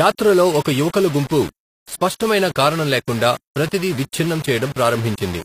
యాత్రలో, ఒక యువకుల గుంపు స్పష్టమైన కారణం లేకుండా ప్రతిదీ విచ్ఛిన్నం చేయడం ప్రారంభించింది.